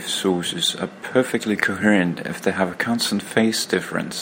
sources are perfectly coherent if they have a constant phase difference